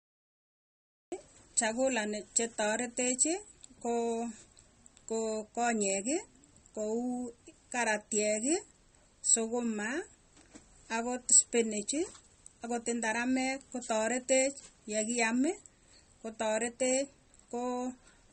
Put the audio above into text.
chakula ne chetaretechi koo ko konyeki kou karatieki, sukuma, akot spinach, akot indaramek kotaretech yekiami kotaretee. Koo